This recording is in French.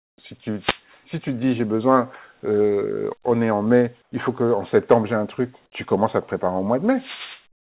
si tu, si tu dis j'ai besoin, euh, on est en mai, il faut que en septembre j'ai un truc. Tu commences à te préparer au mois de mai.